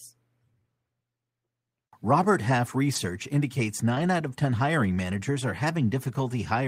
Robert Half research indicates 9 out of 10 hiring managers are having difficulty hiring.